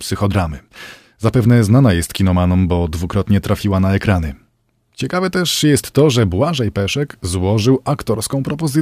psychodramy. Zapewne znana jest kinomanom, bo dwukrotnie trafiła na ekrany. Ciekawe też jest to, że Błażej Peszek złożył aktorską propozycję